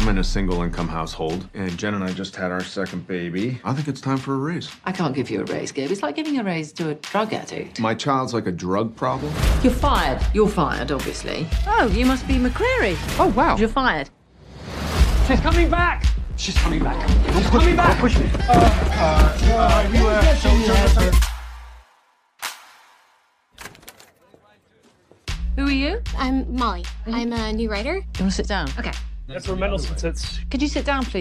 I'm in a single income household, and Jen and I just had our second baby. I think it's time for a raise. I can't give you a raise, Gabe. It's like giving a raise to a drug addict. My child's like a drug problem. You're fired. You're fired, obviously. Oh, you must be McCreary. Oh, wow. You're fired. She's coming back! She's coming back. She's coming back! Don't push me. Uh, uh, uh, you, uh, Who are you? I'm Molly. Mm-hmm. I'm a new writer. You want to sit down? Okay. That's where Mendelssohn sits. Could you sit down,